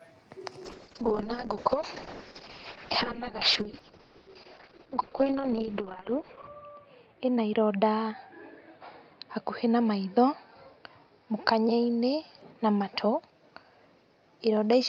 Nguona ngũkũ, ĩhana gacui, ngũkũ ĩno nĩ ndwaru, ĩna ironda hakuhĩ ma maitho, mũkanye-inĩ, na matũũ, ironda ici